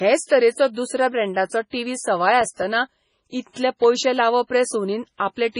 हेच तरेचो दुसऱ्या ब्रँडाचो टीव्ही सवाय आसतना इतले पयशे लावप रे सोनीन आपले